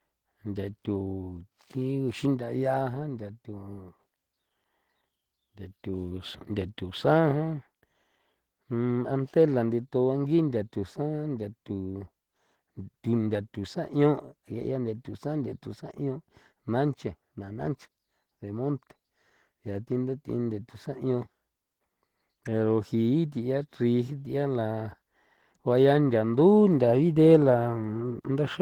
Ntha thu thi guxinda 'ia jan ntha thu nthatusa nthathusan ante la ndithun bangi nthatusan nthathu thunda nthusaño ya ya nthatusan nthathusaño nanche na nanche de monte ya thi ntha thusaño pero ji thi chri ji thia la juayaa nthandu ntha ide la nthaxrama